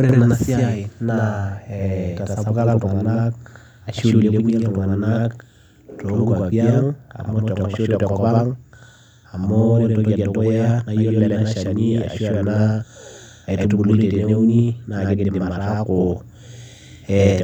ena siai naa ee itasapuka iltung'anak ashu ilepunye iltung'anak too nkuapi ang' amu te nkop ang' amuore entoki naa iyiolo ena shani ashu ena aitubului teneuni naake iidim ataaku e